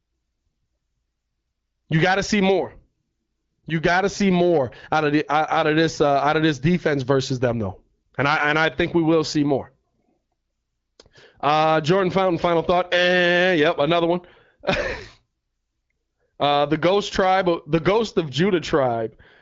You got to see more. You got to see more out of the, out of this uh, out of this defense versus them though, and I and I think we will see more. Uh, Jordan Fountain, final thought. Eh, yep, another one. uh, the Ghost Tribe, the Ghost of Judah Tribe.